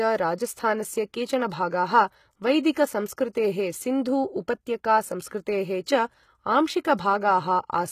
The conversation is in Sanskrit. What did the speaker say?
राजस्थानस्य केचन भागाः, वैदिकसंस्कृतेः सिन्धू उपत्यका संस्कृतेः च आंशिकभागाः